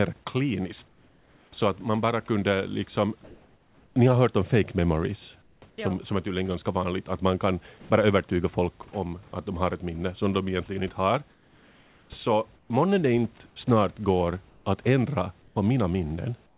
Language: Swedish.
mer kliniskt. Så att man bara kunde liksom, ni har hört om fake memories som, ja. som är tydligen ganska vanligt, att man kan bara övertyga folk om att de har ett minne som de egentligen inte har. Så månne det inte snart går att ändra på mina minnen